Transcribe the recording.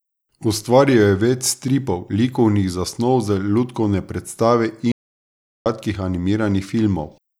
Ustvaril je več stripov, likovnih zasnov za lutkovne predstave kratkih animiranih filmov.